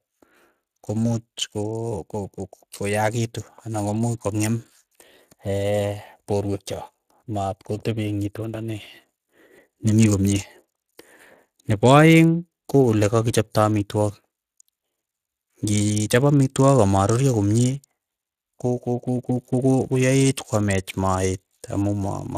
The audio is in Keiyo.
komuuch kooo ko- ko- koyakitu anan komuch kong'em porwek chok matkotepi eng' itindo nee, ne mii komie, nepo aeng' ko olekakichopto amitwogik, ng'ichap amitwogik amaruryo komie ko- ko- ko- ko koyaech kwamech maeet amu ma-